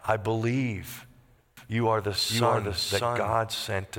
I believe you are the Son that God sent to